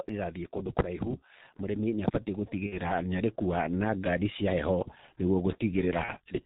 rĩrathiĩ kũndũ kũraihu mũrĩmi nĩabatiĩ gũtigĩrĩra nĩarĩkua na ngari cia heho nĩguo gũtigĩrĩra